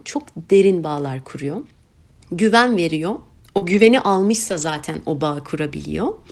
çok derin bağlar kuruyor. Güven veriyor. O güveni almışsa zaten o bağı kurabiliyor.